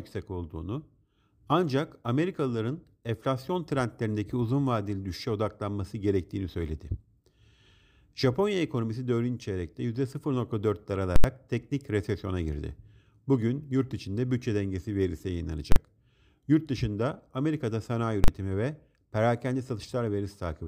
yüksek olduğunu, ancak Amerikalıların enflasyon trendlerindeki uzun vadeli düşüşe odaklanması gerektiğini söyledi. Japonya ekonomisi 4. çeyrekte %0.4 daralarak teknik resesyona girdi. Bugün yurt içinde bütçe dengesi verisi yayınlanacak. Yurt dışında Amerika'da sanayi üretimi ve perakende satışlar verisi takip